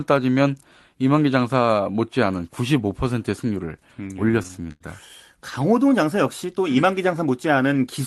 따지면 이만기 장사 못지않은 95%의 승률을 음. 네. 올렸습니다. 강호동 장사 역시 또 이만기 장사 못지않은